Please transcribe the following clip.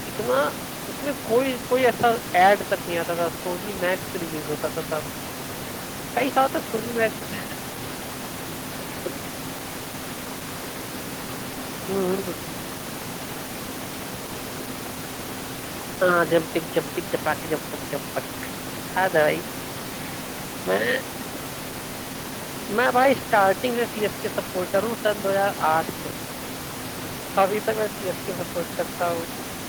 इतना उसमें कोई कोई ऐसा एड तक नहीं आता था सोनी मैक्स पे रिलीज होता था तब कई साल तक सोनी मैक्स पे हम्म हम्म, हाँ जंपिक जंपिक जपाक जंपक जंपक याद है भाई मैं मैं भाई स्टार्टिंग से सीएसके सपोर्टर हूँ सन 2008 से अभी तक मैं सीएसके सपोर्ट करता हूँ